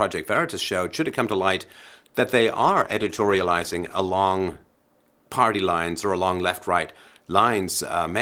Project Veritas showed, should it come to light that they are editorializing along party lines or along left right lines, uh,